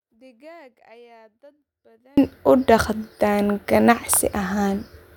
u dhaqdaan ganacsi ahaan.